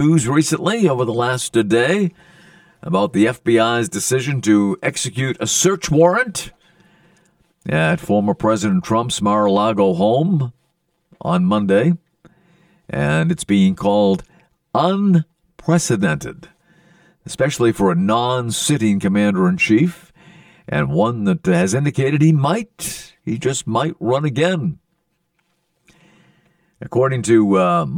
news recently over the last uh, day about the FBI's decision to execute a search warrant at former President Trump's Mar a Lago home on Monday, and it's being called unprecedented, especially for a non sitting commander in chief and one that has indicated he might, he just might run again. According to uh,